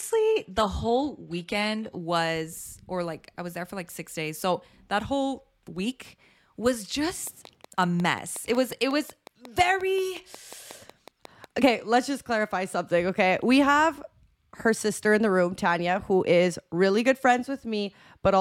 Honestly, the whole weekend was, or like I was there for like six days. So that whole week was just a mess. It was, it was very okay, let's just clarify something. Okay, we have her sister in the room, Tanya, who is really good friends with me, but